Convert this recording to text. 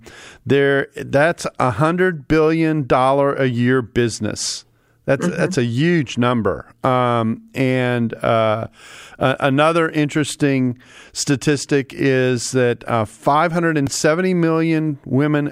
there that's a $100 billion a year business. That's mm-hmm. that's a huge number. Um, and uh, another interesting statistic is that uh, 570 million women